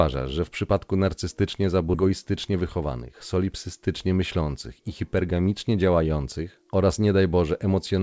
uważasz, że w przypadku narcystycznie zaburzonych, egoistycznie wychowanych, solipsystycznie myślących i hipergamicznie działających oraz nie daj Boże emocjonalnie